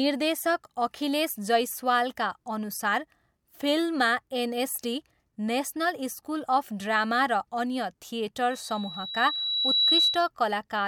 निर्देशक अखिलेश जैसवालका अनुसार फिल्ममा NSD, National School of Drama र अन्य थिएटर समूहका उत्कृष्ट कलाकारहरू